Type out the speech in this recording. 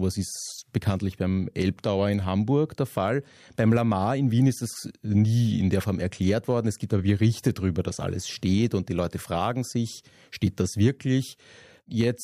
sowas ist bekanntlich beim Elbdauer in Hamburg der Fall. Beim Lamar in Wien ist es nie in der Form erklärt worden. Es gibt aber Berichte darüber, dass alles steht und die Leute fragen sich, steht das wirklich? Jetzt